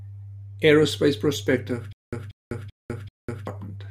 Aerospace prospective department.